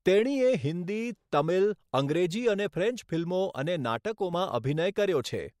તેણીએ હિન્દી, તમિલ, અંગ્રેજી અને ફ્રેન્ચ ફિલ્મો અને નાટકોમાં અભિનય કર્યો છે.